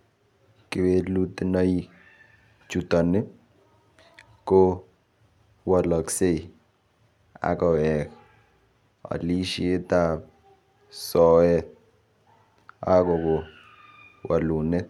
kewelutonaik chuton ko woloksei akowek alishet ap soet akon walunet